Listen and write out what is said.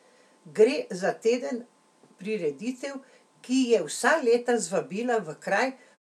Gre za teden prireditev, ki je vsa leta zvabila v kraj